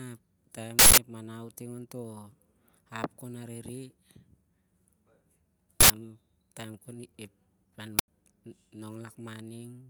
ep manau ting ontoh ap khon arere. Ap na nong lakman ning,